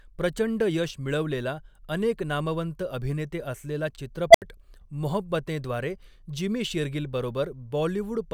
प्रचंड यश मिळवलेला अनेक नामवंत अभिनेते असलेला चित्रपट मोहब्बतेंद्वारे जिमी शेरगिलबरोबर बॉलिवूड